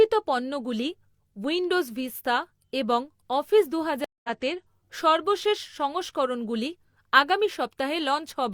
পণ্যগুলি, Windows Vista এবং Office দুহাজার সাতের সর্বশেষ সংস্করণগুলি আগামী সপ্তাহে লঞ্চ হবে৷